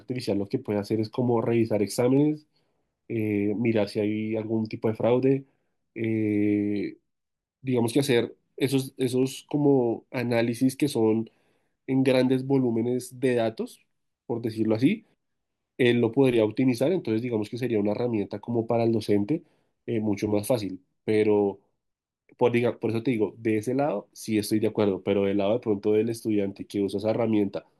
artificial lo que puede hacer es como revisar exámenes, eh, mirar si hay algún tipo de fraude, eh, digamos que hacer esos, esos como análisis que son en grandes volúmenes de datos, por decirlo así, él lo podría optimizar, entonces digamos que sería una herramienta como para el docente eh, mucho más fácil, pero por, diga- por eso te digo, de ese lado sí estoy de acuerdo, pero del lado de pronto del estudiante que usa esa herramienta